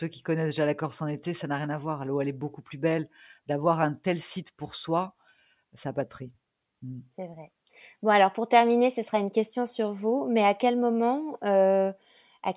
ceux qui connaissent déjà la Corse en été, ça n'a rien à voir. L'eau, elle est beaucoup plus belle. D'avoir un tel site pour soi, ça n'a pas de prix. Mmh. C'est vrai. Bon, alors pour terminer, ce sera une question sur vous. Mais à quel moment, euh, à